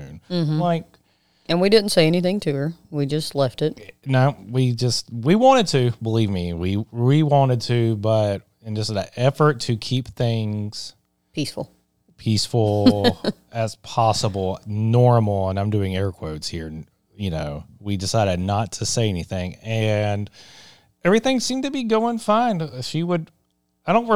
Mm-hmm. Like, and we didn't say anything to her. We just left it. No, we just we wanted to. Believe me, we we wanted to, but in just an effort to keep things Peaceful. peaceful as possible, normal, and I'm doing air quotes here. You know, we decided not to say anything, and everything seemed to be going fine. She would. I don't